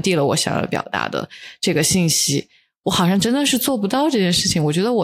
递了我想要表达的这个信息。我好像真的是做不到这件事情，我觉得我